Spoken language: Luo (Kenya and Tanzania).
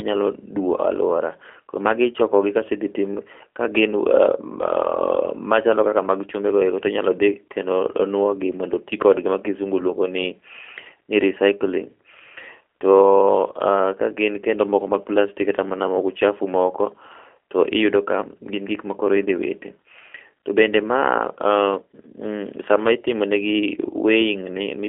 manyalo duwo alwora. Koro magi ichokogi kasto idhitim kagin machalo kaka mag chumbegoeko tinyalo dhi kendo nuogi mondo oti kodgi ma kisungu luongo ni recycling. To kagin kendo moko mag plastik kata mana mag ochafu moko, to iyudo ka gin gik ma koro idhi witi. To bende ma sama itimonegi weighing ni